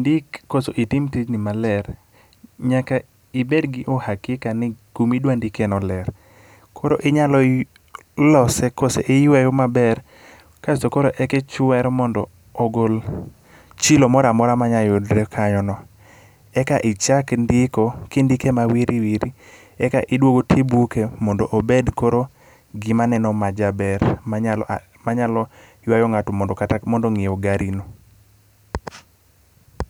indik koso itim tijni maler, nyaka ibedgi uhakika ni kuma idwa ndikeno ler. Koro inyalo lose kose iyweyo maber kaso koro eki ichwero mondo ogol chilo moro amora manya yudre kanyono eka ichak ndiko ki ndike mawiri wiri eka iduogo ti ibuke mondo obed koro gima neno majaber manyalo manyalo ywayo ng'ato mondo kata mondo ong'iew garino.